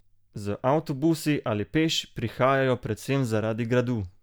Z avtobusi ali peš prihajajo predvsem zaradi Gradu!